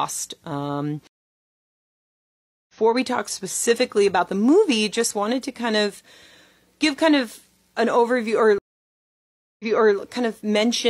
lost. Um, before we talk specifically about the movie, just wanted to kind of give kind of an overview or kind of mention